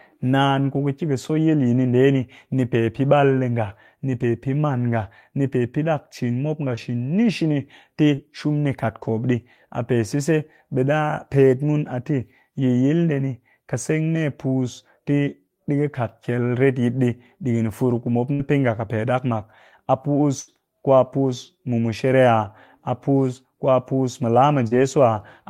Naan ku ƙɨ ki ƙɨ so yil yini ndee ni, ni pe pɨ ɓal nga, ni pe pɨ maan nga, ni pe pɨ dak cin mop nga shini shini ti shum ni kat kop ɗii. Pe sise, ɓe ɗa pet mun a te mu yil ndee ni ka seng mme puus ti ɗi ka kat kyel retyit ɗii ɗigin fur ku mop ni pɨ nga ka pe ɗak mak, a puus ku ni a puus mɨ mushere a? A puus ku a puus mɨ laa mɨ jeso ah?